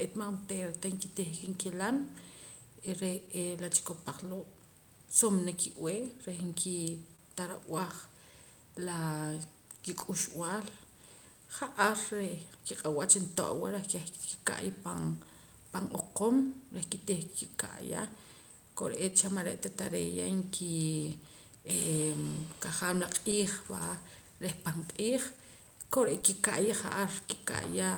man onteera ta nkitih ka kilam re'ee la chikopaq loo' sumana ki'b'ee reh nkitarab'aj laa kik'uxb'aal ja'ar reh kiq'awach nto'wa reh keh ki'ka'ya reh pan pan oqum reh ki'tih ka ki'ka'ya kore'eet xamare' ta tareeya nkii ee kajaam la q'iij va reh panq'iij kore'eet ki'ka'ya ja'ar ki'ka'ya